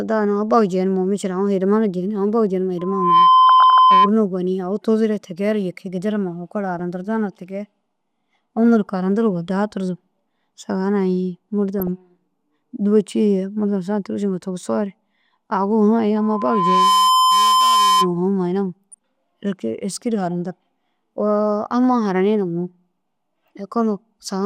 tinda na aũ bag jeyimoo mîšil aũ hirima na jeni aũ bag jenimoo hirime haŋimi ôwuru na goni awu tuzire ntiri jiki gideruma ekol harantirda na ti kee. Unu karantir sahun dûba cûu ye murdom saã tũrusu tigisoo awu unu ai amma bag jeyinti unu ai mayinema ti kee êski ru harayintig. Oo amma harani nuŋu ekolu sahun